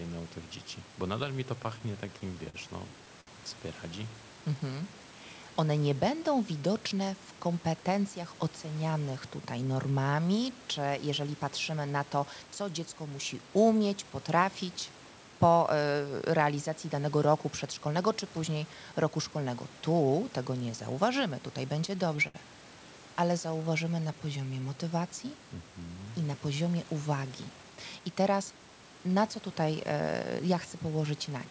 u tych dzieci? Bo nadal mi to pachnie takim, wiesz, no, jak sobie radzi. Mhm. One nie będą widoczne w kompetencjach ocenianych tutaj normami, czy jeżeli patrzymy na to, co dziecko musi umieć, potrafić, po e, realizacji danego roku przedszkolnego czy później roku szkolnego. Tu tego nie zauważymy, tutaj będzie dobrze, ale zauważymy na poziomie motywacji mhm. i na poziomie uwagi. I teraz na co tutaj e, ja chcę położyć